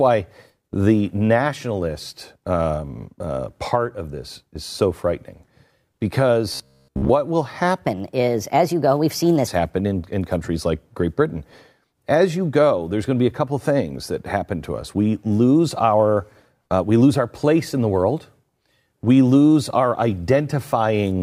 why the nationalist um, uh, part of this is so frightening, because what will happen is as you go, we've seen this happen in, in countries like Great Britain. As you go, there's going to be a couple things that happen to us. We lose our uh, we lose our place in the world. We lose our identifying